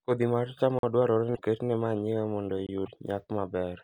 Kodhi mar cham dwarore oketne manyiwa mondo oyud nyak maber